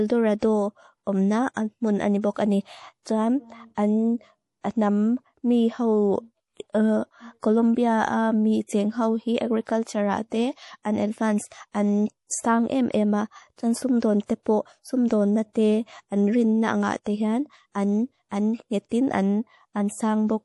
eldorado om na ant mun ani bok ani. Tuan an at nam mi hau columbia mi tseng hau hii agriculture ate. An advance an sang em em a. Tuan sumdon tepo, sumdon nate, an rin na ang ate jan. an ngetin an sang bok